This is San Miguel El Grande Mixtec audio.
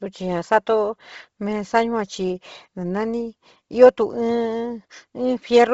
tochi ja sato mesa yua chí naní nani ío tú fíerro